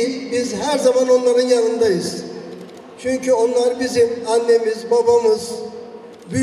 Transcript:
biz her zaman onların yanındayız. Çünkü onlar bizim annemiz, babamız,